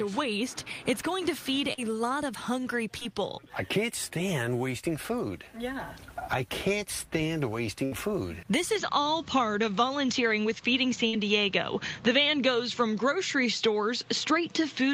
Thanks. to waste, it's going to feed a lot of hungry people. I can't stand wasting food. Yeah. I can't stand wasting food. This is all part of volunteering with Feeding San Diego. The van goes from grocery stores straight to food